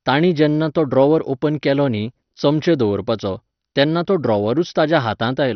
तांणी जेन्ना तो ड्रॉवर ओपन केलो न्ही, चमचे दवरपाचो, तेन्ना तो ड्रॉवरूच ताज्या हातांत आयलो.